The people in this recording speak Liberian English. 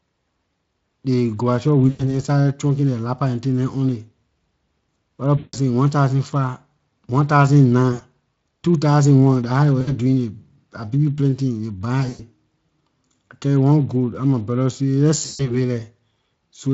ley gobarchop women neh start chunking their lappa and tin dem on it ley orda person one thousand five one thousand nine two thousand one dah how they wor doing dah big big plantain ley buy it I carry one goat I and my brother say leh sell redlight sold